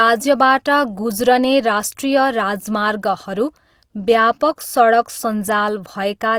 राज्यबाट गुज्रने राष्ट्रिय राजमार्गहरू व्यापक सडक सञ्जाल भएका